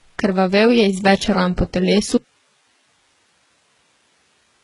Krvavel je iz več ran po telesu,